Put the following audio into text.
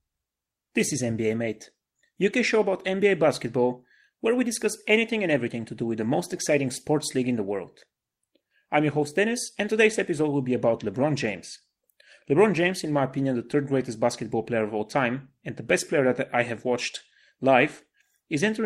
This is NBA Mate, UK show about NBA basketball, where we discuss anything and everything to do with the most exciting sports league in the world. I'm your host Dennis, and today's episode will be about LeBron James. LeBron James, in my opinion, the third greatest basketball player of all time, and the best player that I have watched live, is entering